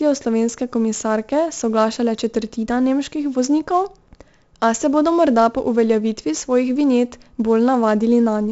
slovenske komisarke soglaša le četrtina nemških voznikov, a se bodo morda po uveljavitvi svojih vinjet bolj navadili nanjo.